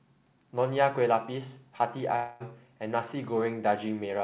Nonya Kueh Lapis hati and Nasi Goreng Daging Merah